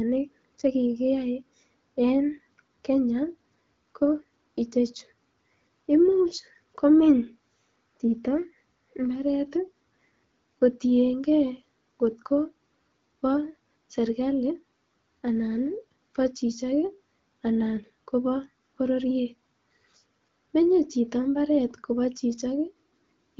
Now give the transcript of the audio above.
che kikiyai en Kenya ko ichexhu. Imuch komeny chito Imbaret ih kotienge kot ko ba serkali anan ba chichok anan bo bororiet.